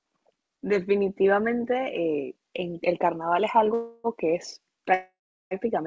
Definitivamente eh, en- el carnaval es algo que es prácticamente